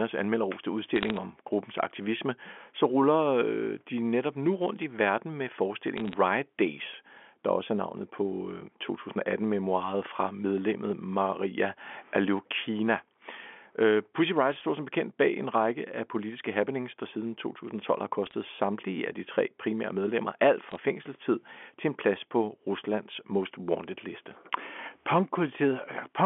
anmelderoste udstilling om gruppens aktivisme, så ruller øh, de netop nu rundt i verden med forestillingen Riot Days, der også er navnet på øh, 2018-memoiret fra medlemmet Maria Alukina. Øh, Pussy Riot står som bekendt bag en række af politiske happenings, der siden 2012 har kostet samtlige af de tre primære medlemmer alt fra fængselstid til en plads på Ruslands Most Wanted-liste. Punkkollektivet,